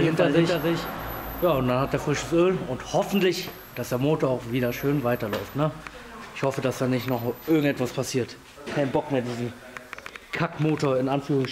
jeden Fall hinter sich. Ja, und dann hat er frisches Öl und hoffentlich, dass der Motor auch wieder schön weiterläuft. Ne? Ich hoffe, dass da nicht noch irgendetwas passiert. Kein Bock mehr, diesen Kackmotor in Anführungsstrichen